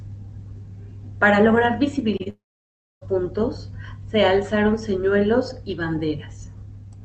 Para lograr visibilidad puntos, se alzaron señuelos y banderas.